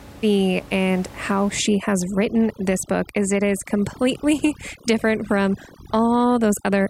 Phi and how she has written this book is it is completely different from all those other